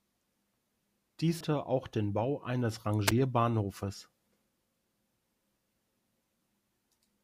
Dies erforderte auch den Bau eines Rangierbahnhofes.